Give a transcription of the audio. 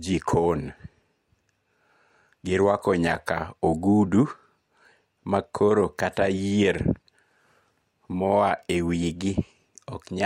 jikon, girwako nyaka ogudu ma koro kata yier ma oya e wigi ok